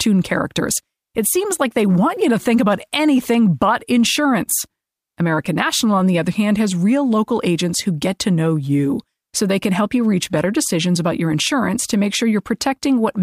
characters. It seems like they want you to think about anything but insurance. American National, on the other hand, has real local agents who get to know you, so they can help you reach better decisions about your insurance to make sure you're protecting what